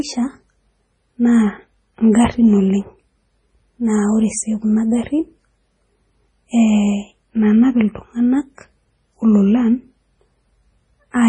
pishaa ingarin naa ore sii kuna garin naanap iltung'anak ololan